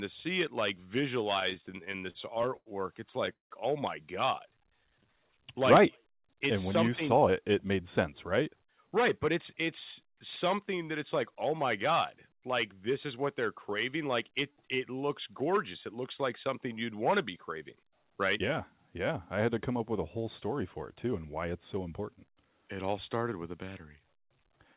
to see it like visualized in, in this artwork, it's like oh my god, like right. and when you saw it, it made sense, right? Right, but it's it's something that it's like oh my god, like this is what they're craving. Like it it looks gorgeous. It looks like something you'd want to be craving, right? Yeah, yeah. I had to come up with a whole story for it too, and why it's so important. It all started with a battery.